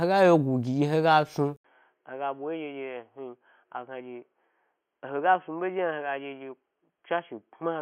hega yegu gidye hega snu hega bwa ye ɗye ɗye agna dye-hega snu ɓ ɗye ɗye. Tswashe kpma